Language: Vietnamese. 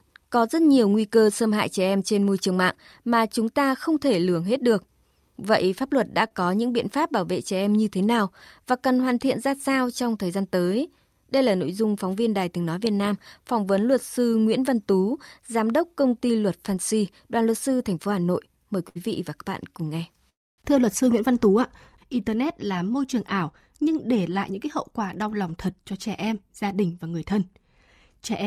có rất nhiều nguy cơ xâm hại trẻ em trên môi trường mạng mà chúng ta không thể lường hết được. Vậy pháp luật đã có những biện pháp bảo vệ trẻ em như thế nào và cần hoàn thiện ra sao trong thời gian tới? Đây là nội dung phóng viên Đài Tiếng Nói Việt Nam phỏng vấn luật sư Nguyễn Văn Tú, giám đốc công ty luật Fancy, đoàn luật sư thành phố Hà Nội. Mời quý vị và các bạn cùng nghe. Thưa luật sư Nguyễn Văn Tú ạ, Internet là môi trường ảo nhưng để lại những cái hậu quả đau lòng thật cho trẻ em, gia đình và người thân trẻ